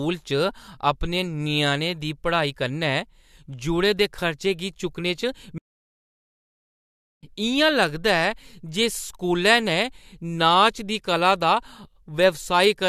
च अपने ञ्याणे दी पढ़ाई कन्नै जुड़े दे खर्चें गी चुक्कने च इʼयां लगदा ऐ जे इस स्कूलै ने नाच दी कला दा व्यावसायीकरण